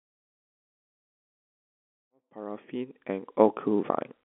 Skin Ceuticals White Soft Paraffin and Ocuvite